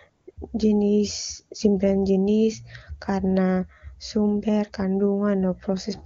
Jenis simpan jenis karna sumber kandungan no proses